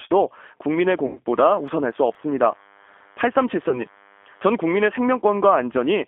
역시도 국민의 공익보다 우선할 수 없습니다. 8374님, 전 국민의 생명권과 안전이